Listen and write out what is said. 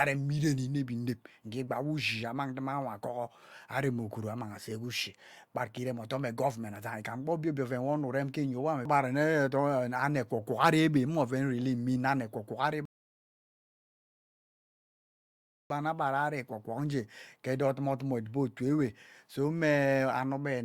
areme inep inep nge kwa-wo uyiñ ammang-zuma nwe agoha arem ugwuru aeh-seguoshi kpat ke erem odom eah government azaha igam kpee obie-obie oven we ono urem ke onyo ewam ivu-kumne toho ano-kwo kwo ari be me oven really nne ano kwu kwu aribe mmo-vem wea meaning nwe ano-kwu-kwu me ano be are-ari kwũ-kwũ ke odum odum otu-be we mme ano-be